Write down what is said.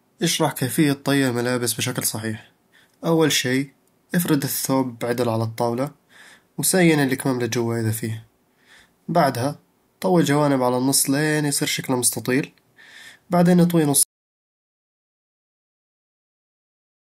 اشرح كيفية طيّ الملابس بشكل صحيح اول شي افرد الثوب عدل على الطاولة، وزيّن الكمام لجوا إذا فيه بعدها طوي الجوانب على النصّ لين يصير شكله مستطيل بعدين، اطويه نصين